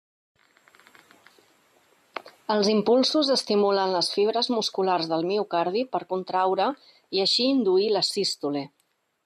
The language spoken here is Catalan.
Els impulsos estimulen les fibres musculars del miocardi per contraure i així induir la sístole.